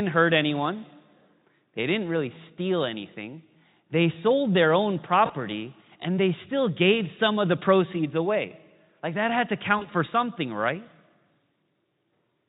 hurt anyone, they didn't really steal anything. They sold their own property and they still gave some of the proceeds away. Like, that had to count for something, right?